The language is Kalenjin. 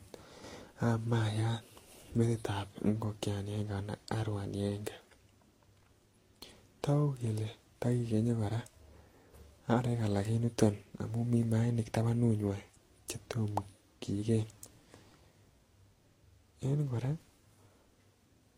ab mayat metitab ingokiani agenge anan aruani agange . Toku kele tokikenye Koraa arek alak en yuton amun mii mainik tabanuywan chetom kigeny. En yuu Koraa